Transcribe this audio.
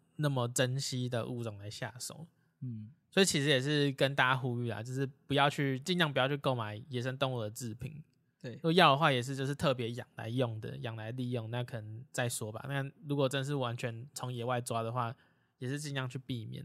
那么珍惜的物种来下手？嗯。所以其实也是跟大家呼吁啊，就是不要去，尽量不要去购买野生动物的制品。对，如果要的话，也是就是特别养来用的，养来利用，那可能再说吧。那如果真是完全从野外抓的话，也是尽量去避免